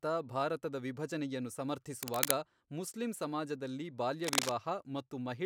ಭಾರತದ ವಿಭಜನೆಯನ್ನು ಸಮರ್ಥಿಸುವಾಗ, ಮುಸ್ಲಿಂ ಸಮಾಜದಲ್ಲಿ ಬಾಲ್ಯ ವಿವಾಹ ಮತ್ತು